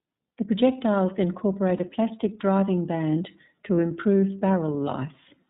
The projectiles incorporate a plastic driving band to improve barrel life.